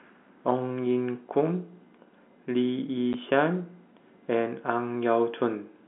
Ong Ye Kung Lee Yi Shyan and Ang Yau Choon